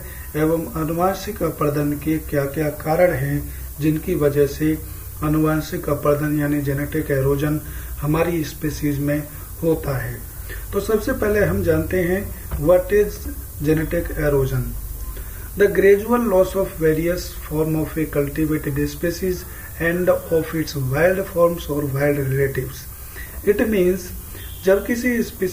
एवं अनुवांशिक अपर्दन के क्या क्या कारण हैं जिनकी वजह से अनुवांशिक अपर्दन यानी जेनेटिक एरोजन हमारी स्पीसीज में होता है तो सबसे पहले हम जानते हैं what is genetic erosion the gradual loss of various form of a cultivated species and of its wild forms और वाइल्ड रिलेटिव्स इट मीन्स जब किसी स्पीसीज